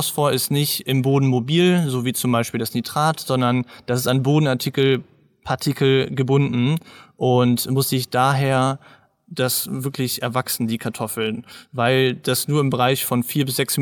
Phosphor ist nicht im Boden mobil, so wie zum Beispiel das Nitrat, sondern das ist an Bodenartikel Partikel gebunden und muss sich daher das wirklich erwachsen, die Kartoffeln, weil das nur im Bereich von vier bis sechs